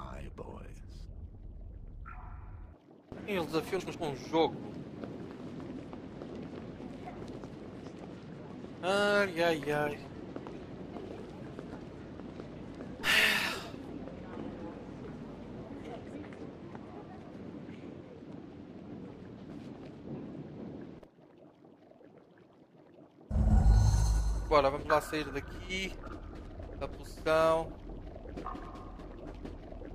my boys. Eles desafiam-nos para um jogo. Ai, ai, ai. Bora, vamos lá sair daqui. Da tá posição.